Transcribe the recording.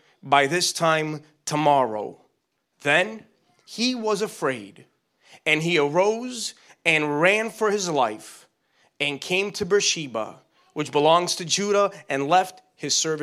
by this time tomorrow. Then he was afraid, and he arose and ran for his life, and came to Beersheba, which belongs to Judah, and left his servant